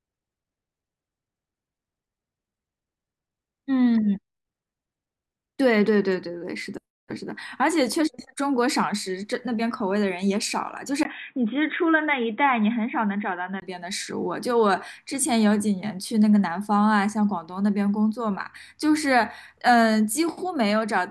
嗯。对对对对对，是的，是的，而且确实是中国赏识这那边口味的人也少了。就是你其实出了那一带，你很少能找到那边的食物。就我之前有几年去那个南方啊，像广东那边工作嘛，就是嗯，呃几乎没有找